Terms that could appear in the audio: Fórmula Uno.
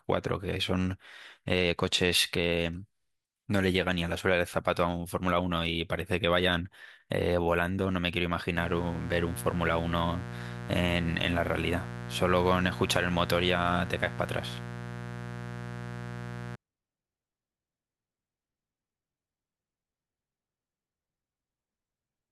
4 que son eh, coches que no le llega ni a la suela del zapato a un Fórmula uno y parece que vayan eh, volando. No me quiero imaginar un- ver un Fórmula uno en, en la realidad. Solo con escuchar el motor ya te caes para atrás.